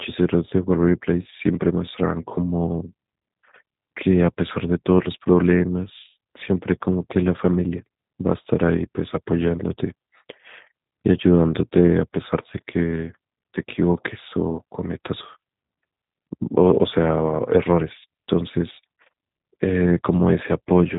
hechiceros de Waverly Place siempre mostraban como que a pesar de todos los problemas, siempre como que la familia va a estar ahí pues apoyándote y ayudándote a pesar de que te equivoques o cometas, o, o sea, errores. Entonces, eh, como ese apoyo